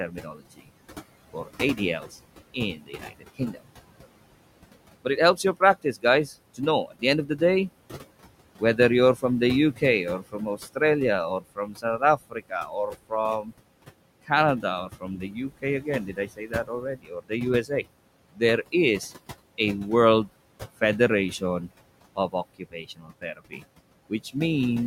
terminology for ADLs in the United Kingdom. But it helps your practice, guys, to know at the end of the day whether you're from the UK or from Australia or from South Africa or from Canada or from the UK again. Did I say that already? Or the USA. There is a World Federation of Occupational Therapy, which means,